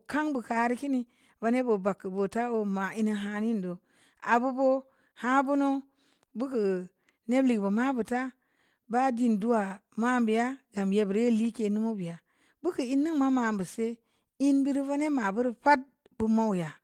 kaam bu kaari kimi, veneb oo bag keu boo ta boo ma’ ina haunin noo, abuboo haa bono bu keu ned ligeu bu maaɓu fa ba diin dua ma’n beya gam yebbira yee lii ke nuwu beya, bu keu inning ma ma’n buse in bureu veneb ma’ bureu pad bu mo’u yaa.